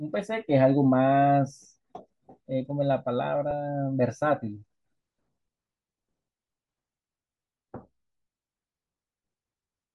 un PC que es algo más, eh, como es la palabra, versátil.